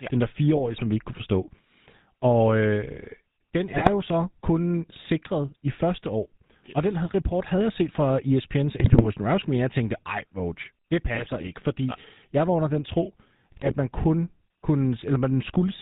ja. den der fireårige, som vi ikke kunne forstå. Og øh, den er jo så kun sikret i første år. Yes. Og den her report havde jeg set fra ESPN's Adrian Wojnarowski, men jeg tænkte, ej, Woj, det passer ikke, fordi Nej. jeg var under den tro, at man kun kunne, eller man skulle